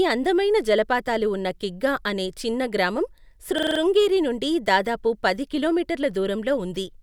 అందమైన జలపాతాలు ఉన్న కిగ్గా అనే చిన్న గ్రామం శృంగేరి నుండి దాదాపు పది కిలోమీటర్ల దూరంలో ఉంది.